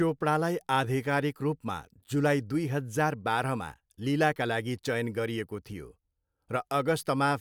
चोपडालाई आधिकारिक रूपमा जुलाई दुई हजार बाह्रमा लीलाका लागि चयन गरिएको थियो र अगस्तमा